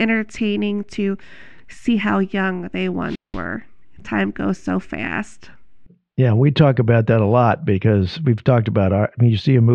entertaining to see how young they once were time goes so fast yeah, we talk about that a lot because we've talked about our. I mean, you see a movie